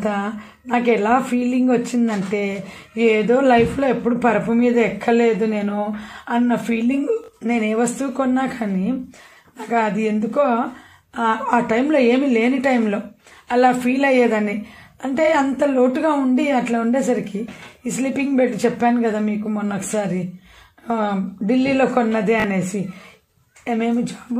నాకు ఎలా ఫీలింగ్ వచ్చిందంటే ఏదో లైఫ్లో ఎప్పుడు పరపు మీద ఎక్కలేదు నేను అన్న ఫీలింగ్ నేను ఏ వస్తువు కొన్నా కానీ నాకు అది ఎందుకో ఆ టైంలో ఏమీ లేని టైంలో అలా ఫీల్ అయ్యేదాన్ని అంటే అంత లోటుగా ఉండి అట్లా ఉండేసరికి ఈ స్లీపింగ్ బెడ్ చెప్పాను కదా మీకు మొన్న ఒకసారి ఢిల్లీలో కొన్నదే అనేసి మేము జాబ్